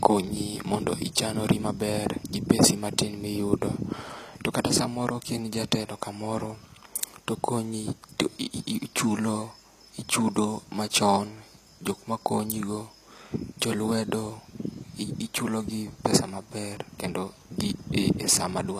konyi mondo ichanri maber gi pesi matin miyudo, to kata samoro ka in jatelo kam oro to okonyi to ichulo ichudo machon. Jok makon yigo, jolwedo, ichulogi pesa maber kendo esaa